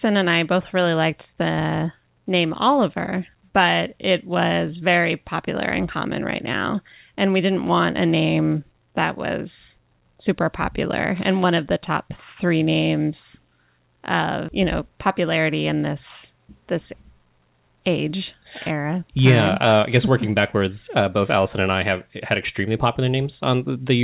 and I, both really liked the name Oliver, but it was very popular and common right now. And we didn't want a name that was super popular and one of the top three names of, you know, popularity in this, this age era. Time. Yeah, uh, I guess working backwards, uh, both Allison and I have had extremely popular names on the, the